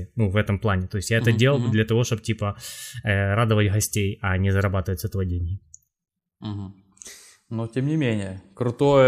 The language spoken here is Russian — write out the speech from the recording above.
ну, в этом плане. То есть я это mm-hmm. делал для того, чтобы, типа, э, радовать гостей, а не зарабатывать с этого деньги. Mm-hmm. Но, тем не менее, крутое